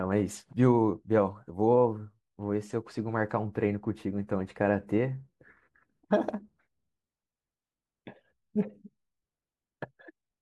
é isso. Viu, Biel? Eu vou, vou ver se eu consigo marcar um treino contigo, então, de karatê.